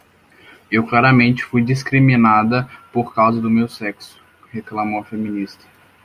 "Eu claramente fui discriminada por causa do meu sexo", reclamou a feminista.